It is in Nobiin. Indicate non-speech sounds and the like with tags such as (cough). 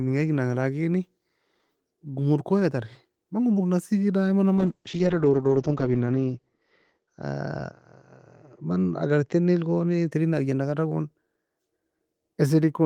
eaginan لكن gomur koia ter man gomur nassie man شجر doro dor ton kabei nani (hesitation) man agar teny elgoni tern aginan agara gon اسد ekon